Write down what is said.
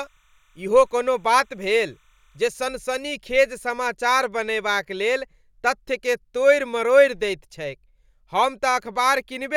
इहो कोनो बात भेल जे सनसनीखेज समाचार बनयबाक लेल तथ्यकेँ तोड़ि मरोड़ि दैत छैक, हमतँ अखबार कीनबे